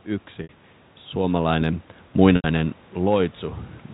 yksi suomalainen muinainen loitsu,